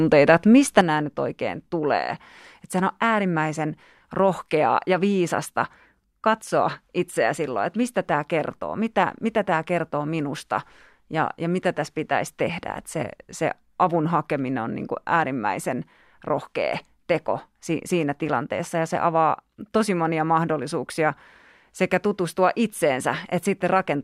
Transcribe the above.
tunteita, että mistä nämä nyt oikein tulee. Että sehän on äärimmäisen rohkeaa ja viisasta katsoa itseä silloin, että mistä tämä kertoo, mitä, mitä tämä kertoo minusta ja, ja mitä tässä pitäisi tehdä. Että se, se avun hakeminen on niin kuin äärimmäisen rohkea teko si, siinä tilanteessa ja se avaa tosi monia mahdollisuuksia sekä tutustua itseensä, että sitten rakentaa